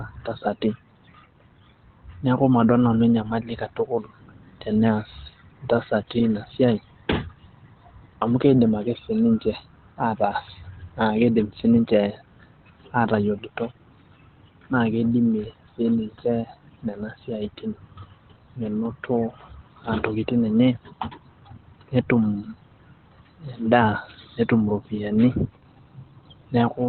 intasati niaku madol nanu enyamali katukul teneyas intasati ena siai amu keidim ake sininche ataasa naa kidim sininche atayioloito naa keidimie sininche nena siaitin menoto uh ntokitin enye netum endaa netum iropiyiani neaku